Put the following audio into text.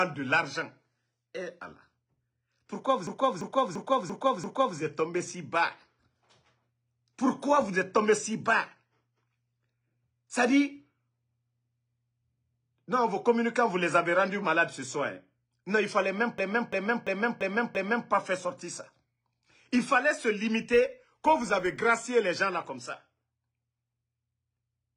parlent de l'argent. Eh Allah. Pourquoi vous êtes tombé si bas Pourquoi vous êtes tombé si bas ça dit, non, vos communicants, vous les avez rendus malades ce soir. Non, il ne fallait même pas faire sortir ça. Il fallait se limiter quand vous avez gracié les gens là comme ça.